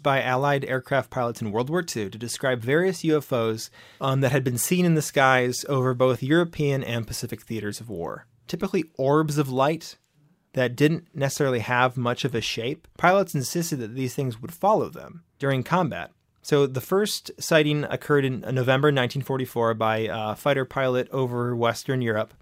by Allied aircraft pilots in World War II to describe various UFOs um, that had been seen in the skies over both European and Pacific theaters of war. Typically, orbs of light that didn't necessarily have much of a shape. Pilots insisted that these things would follow them during combat. So, the first sighting occurred in uh, November 1944 by a uh, fighter pilot over Western Europe.